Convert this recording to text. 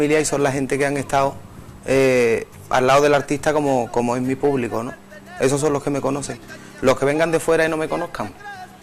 familia y son la gente que han estado eh, al lado del artista como, como es mi público, ¿no? Esos son los que me conocen. Los que vengan de fuera y no me conozcan,